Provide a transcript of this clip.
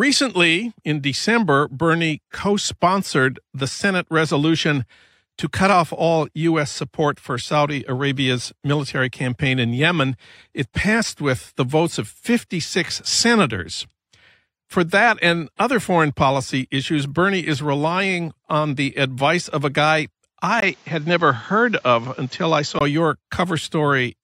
recently in December, Bernie co sponsored the Senate resolution to cut off all U.S. support for Saudi Arabia's military campaign in Yemen. It passed with the votes of 56 senators. For that and other foreign policy issues, Bernie is relying on the advice of a guy I had never heard of until I saw your cover story